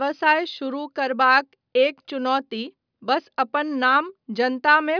व्यवसाय शुरू करबाक एक चुनौती बस अपन नाम जनतामे